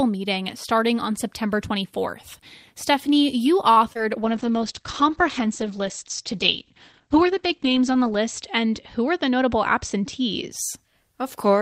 meeting starting on September 24th. Stephanie, you authored one of the most comprehensive lists to date. Who are the big names on the list and who are the notable absentees? Of course,